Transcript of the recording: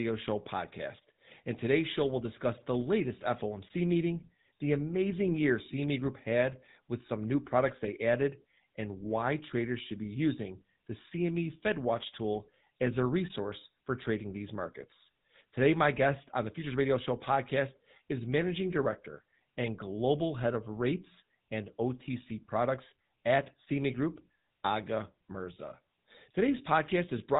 Radio Show podcast. In today's show, we'll discuss the latest FOMC meeting, the amazing year CME Group had with some new products they added, and why traders should be using the CME FedWatch tool as a resource for trading these markets. Today, my guest on the Futures Radio Show podcast is Managing Director and Global Head of Rates and OTC Products at CME Group, Agha Mirza. Today's podcast is brought